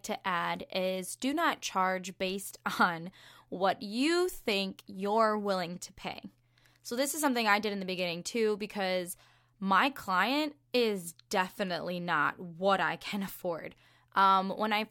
to add is do not charge based on what you think you're willing to pay. So, this is something I did in the beginning too, because my client is definitely not what I can afford. Um, when I